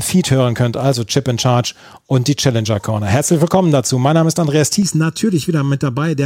Feed hören könnt, also Chip and Charge und die Challenger Corner. Herzlich willkommen dazu. Mein Name ist Andreas Thies, natürlich wieder mit dabei, der